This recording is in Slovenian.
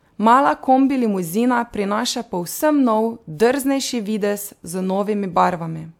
Mala kombilimuzina prinaša povsem nov, drznejši, videz, z novimi barvami.